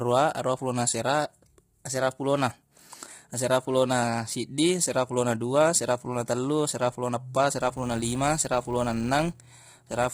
aruwa fulona aruwa aruwa fulona asera asera fulona asera fulona seddi asera fulona dua asera fulona tellu asera fulona eppa asera fulona lima asera fulona enneng asera